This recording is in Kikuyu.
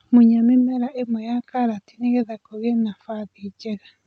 Munya mĩmera ĩmwe ya karati nĩgetha kũgie na nabathi njega.